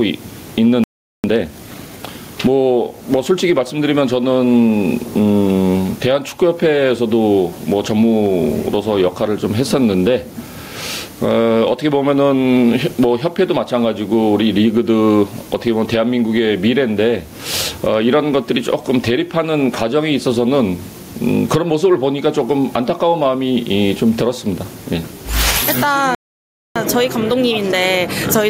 있는데 뭐, 뭐 솔직히 말씀드리면 저는 음, 대한축구협회에서도 뭐 전무로서 역할을 좀 했었는데 어, 어떻게 보면은 뭐 협회도 마찬가지고 우리 리그도 어떻게 보면 대한민국의 미래인데 어, 이런 것들이 조금 대립하는 과정에 있어서는 음, 그런 모습을 보니까 조금 안타까운 마음이 좀 들었습니다. 일단 저희 감독님인데 저희도